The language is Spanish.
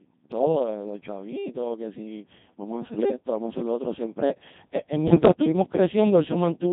todos eh, los chavitos, que si vamos a hacer esto, vamos a hacer lo otro. Siempre, eh, eh, mientras estuvimos creciendo, él se mantuvo